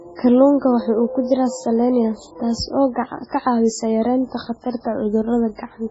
Kalluunka waxaa ku jira selenium, taas oo ka caawisa yaraynta khatarta cudurada gacanta.